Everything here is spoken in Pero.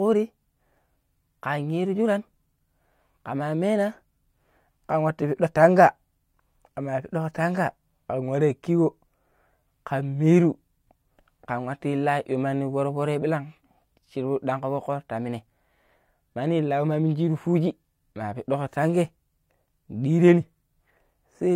nwaru kan yiiru shuran kama mena kan nwatu piddo tanga kama pidduko tanga ka nwara kiwo kan miru kan nwattu lai yi foro foroi milang chir pididanko fok ti minai mandi lan ma miniji yii fuji ma piidu tangai direeni se